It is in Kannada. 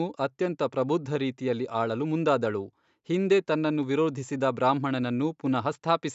ಅತ್ಯಂತ ಪ್ರಬುದ್ಧ ರೀತಿಯಲ್ಲಿ ಆಳಲು ಮುಂದಾದಳು, ಹಿಂದೆ ತನ್ನನ್ನು ವಿರೋಧಿಸಿದ ಬ್ರಾಹ್ಮಣನನ್ನು ಪುನಃ ಸ್ಥಾಪಿಸಿದಳು.